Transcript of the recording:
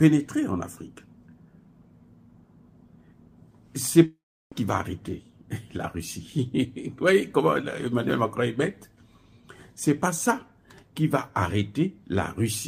pénétrer en Afrique. Ce n'est qui va arrêter. la Russie. Vous voyez comment Emmanuel Macron est bête C'est pas ça qui va arrêter la Russie